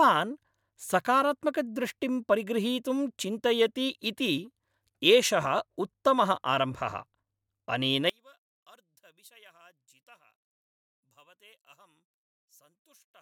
भवान् सकारात्मकदृष्टिं परिगृहीतुं चिन्तयति इति एषः उत्तमः आरम्भः। अनेनैव अर्धविषयः जितः, भवते अहं सन्तुष्टः